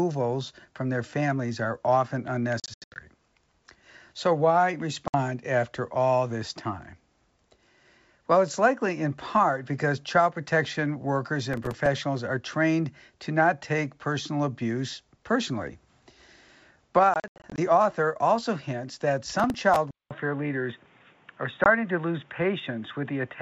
removals from their families are often unnecessary. So, why respond after all this time? Well, it's likely in part because child protection workers and professionals are trained to not take personal abuse personally. But the author also hints that some child welfare leaders are starting to lose patience with the